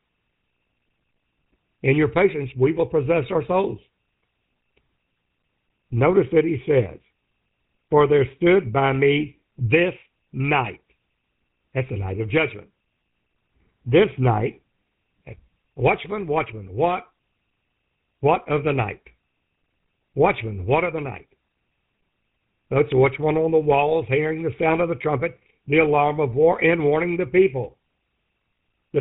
In your patience, we will possess our souls. Notice that he says, For there stood by me this night. That's the night of judgment. This night, Watchman, watchman, what? What of the night? Watchman, what of the night? That's watchmen watchman on the walls, hearing the sound of the trumpet, the alarm of war, and warning the people. The